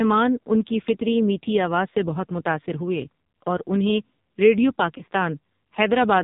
مہمان ان کی فطری میٹھی آواز سے بہت متاثر ہوئے اور انہیں ریڈیو پاکستان حیدرآباد